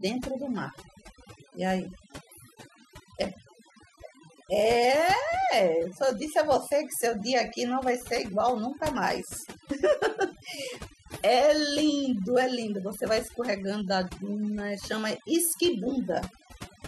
dentro do mar. E aí? É, só disse a você que seu dia aqui não vai ser igual nunca mais. É lindo, é lindo. Você vai escorregando da duna, chama esquibunda.